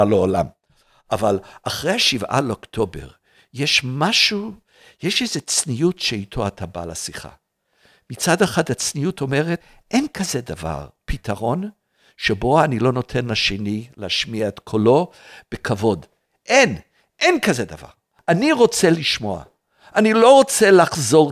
לעולם. אבל אחרי השבעה לאוקטובר, יש משהו, יש איזו צניעות שאיתו אתה בא לשיחה. מצד אחד הצניעות אומרת, אין כזה דבר, פתרון שבו אני לא נותן לשני להשמיע את קולו בכבוד. אין, אין כזה דבר. אני רוצה לשמוע. אני לא רוצה לחזור